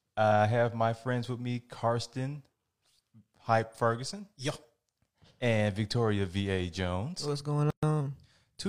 I have my friends with me, Karsten Hype Ferguson. yeah, And Victoria V.A. Jones. What's going on?